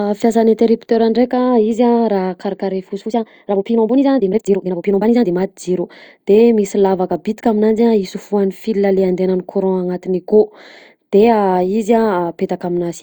Fiasan'ny interrupteur ndreka a izy a raha karikare fosifosy a de raha vao pihanao ambony izy a de mirehitra jiro de raha vao pihanao ambany izy de maty jiro de misy lavaka bitika aminanjy a isofohan'ny fila le andehanany courant agnatiny akao de izy a apetaka amina